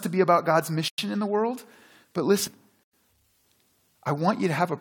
to be about God's mission in the world, but listen, I want you to have a